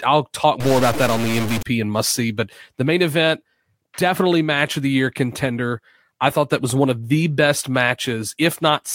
I'll talk more about that on the MVP and must see, but the main event, definitely match of the year contender. I thought that was one of the best matches, if not